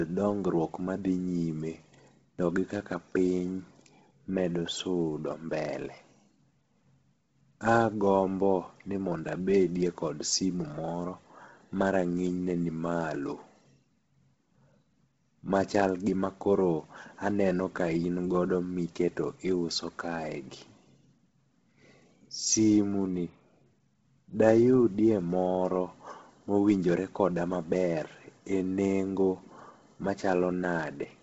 dongruok mathi nyime kod kaka piny medo sudo mbele, agombo ni monda abediye kod simu moro ma range'nyne nimalo machalgi makoro aneno ka in godo miketo ka iuso kaeki, simunie dayudie moro ma owinjore koda maber e nengo' machalo nade